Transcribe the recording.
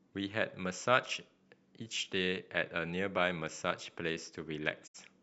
we had massage each day at a nearby massage place to relax